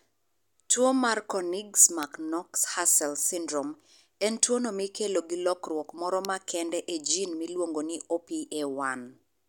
Tuwo mar Konigsmark Knox Hussels syndrome, en tuwono mikelo gi lokruok moro makende e gene miluongo ni OPA1.